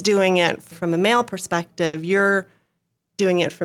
doing it from a male perspective. You're doing it from